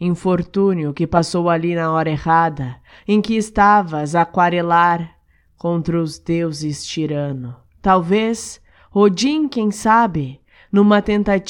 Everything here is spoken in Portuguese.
infortúnio que passou ali na hora errada, em que estavas a aquarelar contra os deuses tirano. Talvez Odin, quem sabe, numa tentativa